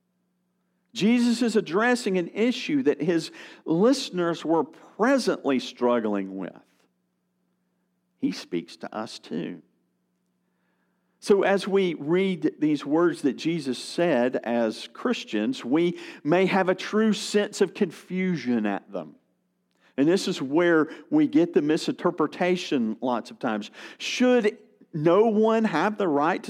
Jesus is addressing an issue that his listeners were presently struggling with, he speaks to us too. So, as we read these words that Jesus said as Christians, we may have a true sense of confusion at them. And this is where we get the misinterpretation lots of times. Should no one have the right to